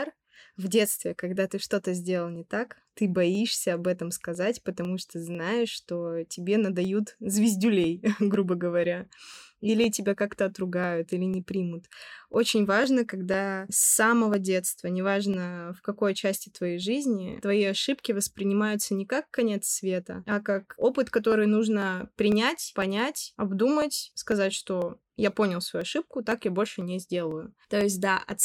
в детстве, когда ты что-то сделал не так, ты боишься об этом сказать, потому что знаешь, что тебе надают звездюлей, грубо говоря или тебя как-то отругают, или не примут. Очень важно, когда с самого детства, неважно в какой части твоей жизни, твои ошибки воспринимаются не как конец света, а как опыт, который нужно принять, понять, обдумать, сказать, что я понял свою ошибку, так я больше не сделаю. То есть, да,